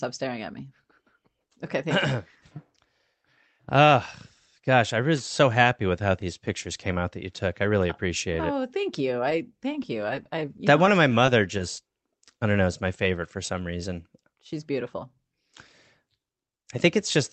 stop staring at me. Okay, thank you. Oh, gosh, I was so happy with how these pictures came out that you took. I really appreciate it. oh, thank you. I thank you. I, I you That know, one of my mother just, I don't know, is my favorite for some reason. She's beautiful. I think it's just